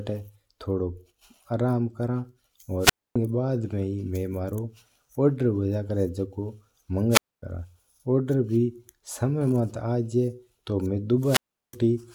बता थोड़ी आराम करा बिणा बाद ही मसि मनोई जो ऑर्डर होया करा है बिना मैं मंगया करा है। ऑर्डर भी समय मात आ जवा तो मैं पुट्टी